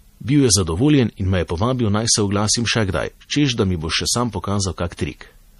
Bil je zadovoljen in me je povabil, naj se oglasim še kdaj, češ da mi bo še sam pokazal kak trik.